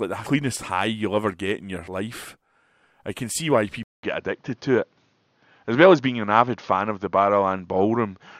like the cleanest high you'll ever get in your life. I can see why people get addicted to it. As well as being an avid fan of the Barrowland Ballroom,